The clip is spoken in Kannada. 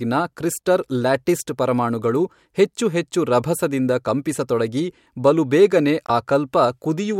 ಕ್ರಿಸ್ಟರ್ ಲ್ಯಾಟ್ಟಿಸ್ ಪರಮಾಣುಗಳು ಹೆಚ್ಚು ಹೆಚ್ಚು ರಭಸದಿಂದ ಕಂಪಿಸತೊಡಗಿ ಬಲುಬೇಗನೆ ಆ ಕಲ್ಪ ಕುದಿಯುವ